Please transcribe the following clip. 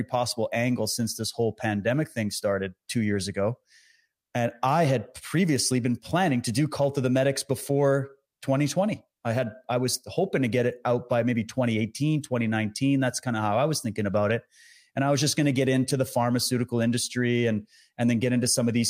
possible angle since this whole pandemic thing started two years ago. And I had previously been planning to do Cult of the Medics before 2020. I had I was hoping to get it out by maybe 2018, 2019. That's kind of how I was thinking about it and I was just going to get into the pharmaceutical industry and and then get into some of these